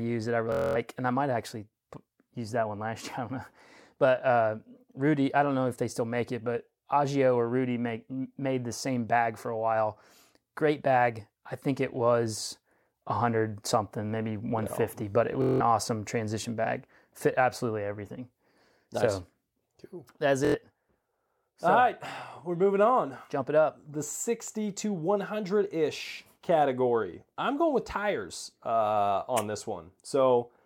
use that I really like, and I might actually p- use that one last year. I don't know, but uh, Rudy, I don't know if they still make it, but Agio or Rudy make made the same bag for a while. Great bag. I think it was 100 something, maybe 150, no. but it was awesome transition bag. Fit absolutely everything. Nice. So cool. that's it. So, All right, we're moving on. Jump it up. The 60 to 100 ish category. I'm going with tires uh, on this one. So